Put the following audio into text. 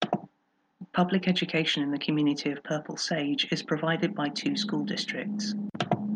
Public education in the community of Purple Sage is provided by two school districts.